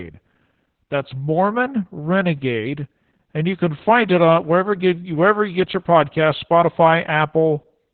That's Mormon Renegade, and you can find it on wherever you get, wherever you get your podcast, Spotify, Apple,